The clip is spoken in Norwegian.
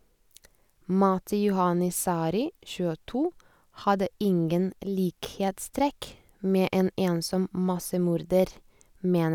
Matti Juhani Sari (22) hadde ingen likhetstrekk med en ensom massemorder, mener